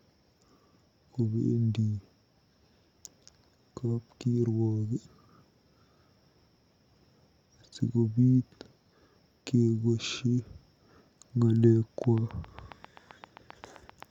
kobendi kapkiruok sikobiit kekoshi ng'alekwa.